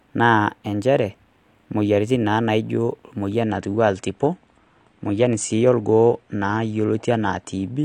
naa enchere, imoyiaritn naa naijo iltipo, moyian sii olgoo naa yioloti ana TB,